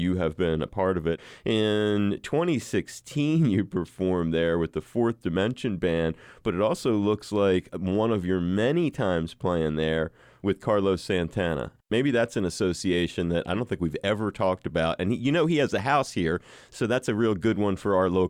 you have been a part of it. In 2016, you performed there with the Fourth Dimension Band, but it also looks like one of your many times playing there with Carlos Santana. Maybe that's an association that I don't think we've ever talked about. And he, you know, he has a house here, so that's a real good one for our local